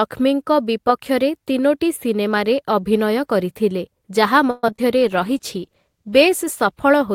ବିଜୟଲକ୍ଷ୍ମୀଙ୍କ ବିପକ୍ଷରେ ତିନୋଟି ସିନେମାରେ ଅଭିନୟ କରିଥିଲେ, ଯାହା ମଧ୍ୟରେ ରହିଛି ବେଶ୍‌ ସଫଳ